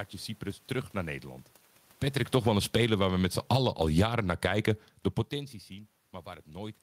jaartje Cyprus terug naar Nederland. Patrick toch wel een speler waar we met z'n allen al jaren naar kijken, de potentie zien, maar waar het nooit